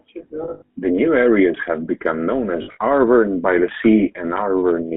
The new areas have become known as Arverne By the Sea and Arverne